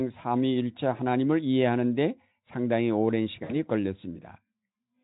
삼위일체 하나님을 이해하는데 상당히 오랜 시간이 걸렸습니다.